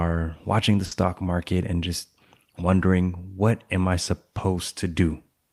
are watching the stock market and just wondering, what am I supposed to do?